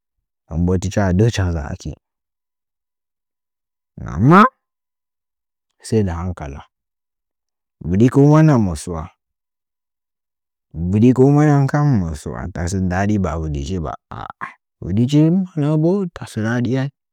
nden bo tɨcha ɗa’ə hicha nza sə amma sai dɨ hankala vɨdikunəngɨn mɨ sɨwa vɨdikunəngən kam mɨ sɨ wa tasə ba vɨdi chi ba vɨ di chin nəbo tasə daɗi ai